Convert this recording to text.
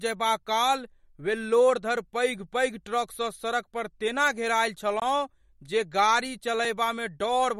जयबाक काल, वेल्लोर धरि पैघ पैघ ट्रकसँ सड़क पर तेना घेरायल छलहुँ जे गाड़ी चलयबामे डर